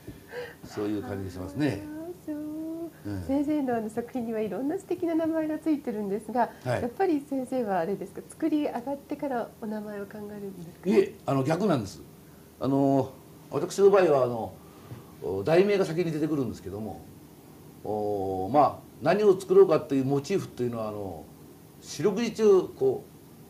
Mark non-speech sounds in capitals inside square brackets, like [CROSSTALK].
[LAUGHS] そういう感じがしますね。先生のあの作品にはいろんな素敵な名前がついてるんですが、はい、やっぱり先生はあれですか作り上がってからお名前を考えるんですかいえあの逆なんですあの私の場合はあの題名が先に出てくるんですけどもおまあ何を作ろうかというモチーフというのはあの四六時中こ